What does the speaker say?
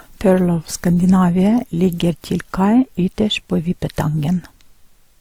"Pearl of Scandinavia" ligger til kai ytterst på Vippetangen.